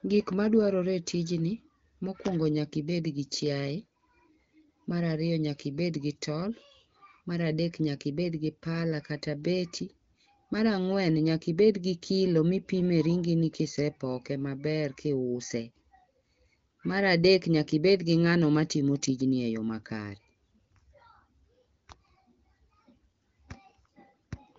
Gik madwarore e tijni mokuongo nyaka ibed gi chiaye. Mar ariyo nyaka ibed gi tol. Mar adek nyaka ibed gi pala kata beti. Mar ang'wen nyaka ibed gi kilo mipime ringini kise poke maber kiuse. Mar adek nyaka ibed gi ng'ano matimo tijni makare.